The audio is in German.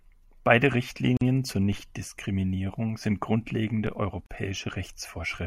Beide Richtlinien zur Nichtdiskriminierung sind grundlegende europäische Rechtsvorschriften.